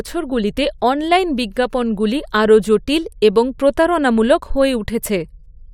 বছরগুলিতে অনলাইন বিজ্ঞাপনগুলি আরও জটিল এবং প্রতারণামূলক হয়ে উঠেছে৷